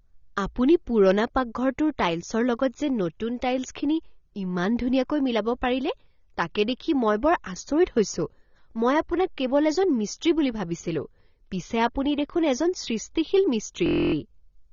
আপুনি পুৰণা পাকঘৰটোৰ টাইলছৰ লগত যে নতুন টাইলছখিনি ইমান ধুনীয়াকৈ মিলাব পাৰিলে তাকে দেখি মই বৰ আচৰিত হৈছোঁ। মই আপোনাক কেৱল এজন মিস্ত্ৰী বুলি ভাবিছিলো পিছে আপুনি দেখোন এজন সৃষ্টিশীল মিস্ত্ৰী।